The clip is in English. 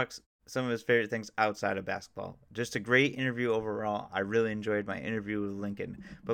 talk some of his favorite things outside of basketball. Just a great interview overall. I really enjoyed my interview with Lincoln. But